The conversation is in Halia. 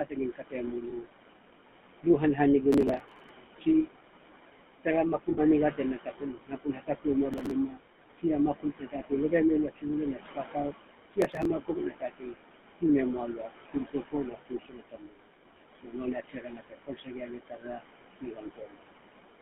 te ngilin kate mölö, lu hanhanigu niga si tara makum a niga tena tapun napun hatakue moalö a luma tsi a makum tena tatei lebe milö a tsi uile nats kakau tsi a saha makum na tatei kui ne moalö a kuin kokou na kuin sono tamölö, so nonei a tsi ranga te polase gialia i tarara, nigan töana.